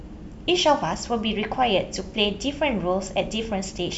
each of us will be required to play different roles at different stages